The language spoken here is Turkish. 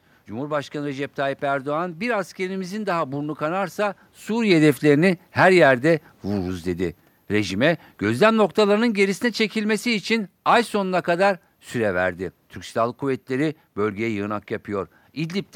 Cumhurbaşkanı Recep Tayyip Erdoğan bir askerimizin daha burnu kanarsa Suriye hedeflerini her yerde vururuz dedi. Rejime gözlem noktalarının gerisine çekilmesi için ay sonuna kadar süre verdi. Türk Silahlı Kuvvetleri bölgeye yığınak yapıyor. İdlib'de